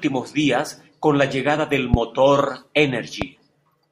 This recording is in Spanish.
últimos días con la llegada del motor Energy.